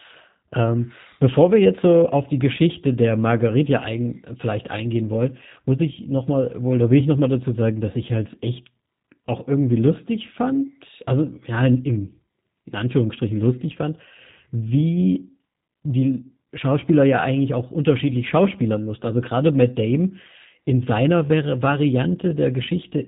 Ähm, bevor wir jetzt so auf die Geschichte der Margarita ein, vielleicht eingehen wollen, muss ich noch mal, wohl, da will ich noch mal dazu sagen, dass ich halt echt auch irgendwie lustig fand, also ja, in, im, in Anführungsstrichen lustig fand, wie die Schauspieler ja eigentlich auch unterschiedlich schauspielern mussten. Also gerade Matt Dame, in seiner Variante der Geschichte